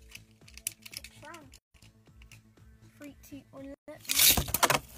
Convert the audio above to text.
And